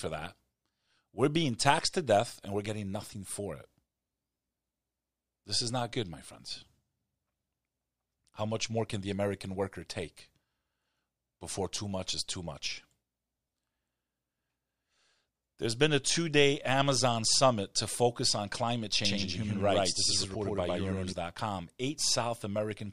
for that. We're being taxed to death and we're getting nothing for it. This is not good, my friends. How much more can the American worker take before too much is too much? There's been a two day Amazon summit to focus on climate change and human rights. This is reported by Euronews.com. Eight South American